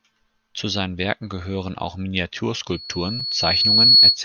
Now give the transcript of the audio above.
Zu seinen Werken gehören auch Miniatur-Skulpturen, Zeichnungen,